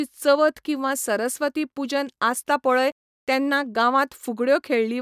चवथ किंवा सरस्वती पूजन आसता पळय तेन्ना गांवांत फुगड्यो खेळ्ळी